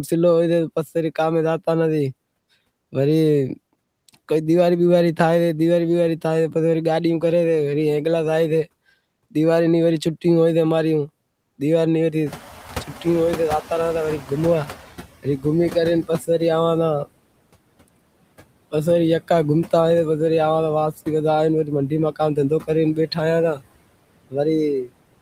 سلو ہوئیسے تو پسے وڑی کام میں زاوتا نتھی، پسے وڑے دیوالی بیوالی تھئے تو گاڈیوں کرے وڑے ہنگلاز زائیسیں، دیواری روں وڑے چھوٹیوں ہوئیسیں، چوٹیوں تو زاوتا رہاں وڑے گھوموا، گھومے کرے پسے وڑے آواں تا پسے یکا گھومتا پسے وڑی آوان تا واپسی کام دہندہو کرے بیٹھا آں وری